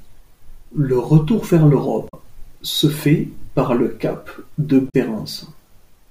Le retour vers l'Europe se fait par le cap de Bonne-Espérance.